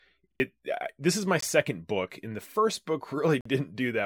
It uh, this is my second book, and the first book really didn't do that